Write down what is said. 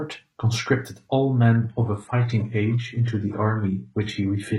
conscripted all men of a fighting age into the army, which he refitted.